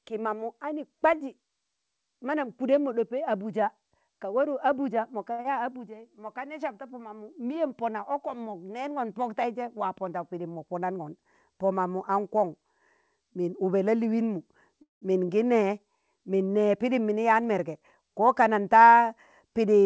ki mamụ anẹ kwalji wannan kudem mọ ɗopem Abuja kak warụk Abuja mo kayaa Abujai ma ka nẹ sab ta pọ mamụ, miyem pọna ọkọm mok neeṇgon pok teije waa pondau pidim mok ponaṇgon. po mamu aṇ koṇ min ube la'liin mu min gi ne miin ne pidim mini yaan merge, ko kanan ta pidin